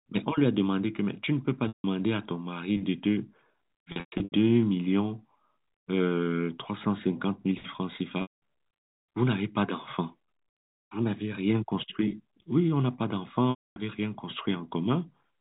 Mais on lui a demandé que mais tu ne peux pas demander à ton mari de te verser 2 millions euh, trois cent cinquante mille francs CFA. Vous n'avez pas d'enfant. On n'avait rien construit. Oui, on n'a pas d'enfant, n'avez rien construit en commun.